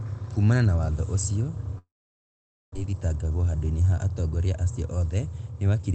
Kumana na watho ũcio, ũrĩthitangagwo handu-inĩ ha atongoria acio othe nĩ wakiri